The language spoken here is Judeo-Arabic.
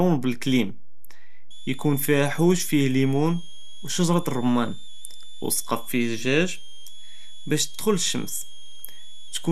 בִּלקְּלִים, יְכוּן פִיהָא חוּש פִיהָא לִימוּן ו שַׁגָ׳רת לרּמָאן ו לסְּקָף פִיהָא לזְזָאג׳ בּאש תְדְחַל לשְׁשַׁמְס, ו תְּכוּן